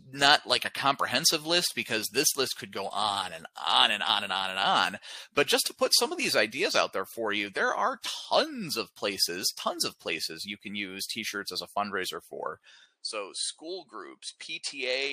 not like a comprehensive list because this list could go on and on and on and on and on but just to put some of these ideas out there for you there are tons of places tons of places you can use t-shirts as a fundraiser for so school groups, PTA,